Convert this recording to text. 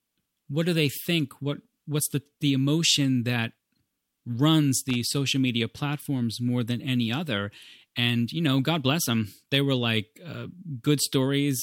what do they think? What what's the the emotion that runs the social media platforms more than any other and you know god bless them they were like uh, good stories